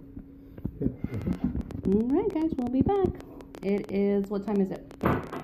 All right, guys, we'll be back. It is what time is it?